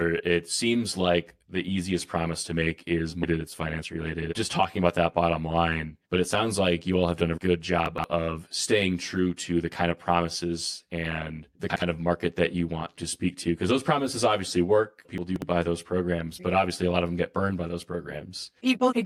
where it seems like the easiest promise to make is money related, it's finance related, just talking about that bottom line. But it sounds like you all have done a good job of staying true to the kind of promises and the kind of market that you want to speak to. Because those promises obviously work. People do buy those programs, but obviously a lot of them get burned by those programs. People